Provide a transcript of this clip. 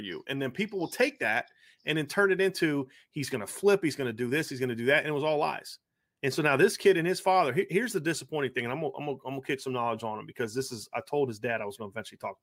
you. And then people will take that and then turn it into he's going to flip, he's going to do this, he's going to do that, and it was all lies. And so now this kid and his father, here's the disappointing thing, and I'm gonna, I'm gonna, I'm gonna kick some knowledge on him because this is I told his dad I was gonna eventually talk